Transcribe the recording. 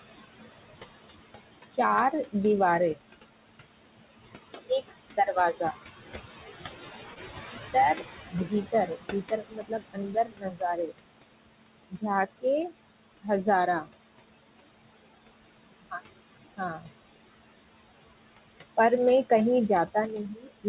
चार दीवारें एक दरवाजा भीतर भीतर भीतर मतलब अंदर नजारे झाके हजारा झाके हाँ पर मैं कहीं जाता नहीं लोग